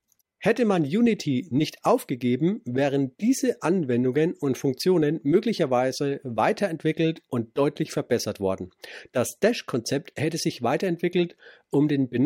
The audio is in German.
Hätte man Unity nicht aufgegeben, wären diese Anwendungen und Funktionen möglicherweise weiterentwickelt und deutlich verbessert worden. Das Dash-Konzept hätte sich weiterentwickelt, um den